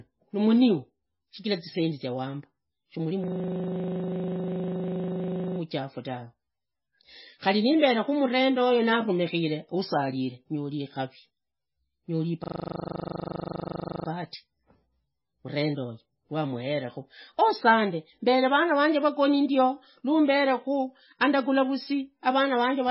nimuniu shichila zisendi ziawamba shukhuli muchafu tawe khari nimberekhu murendeoyo lwamuherekhu asante khari vana vanje vari vagori ndio lumberekhu andagula vusi avanavanje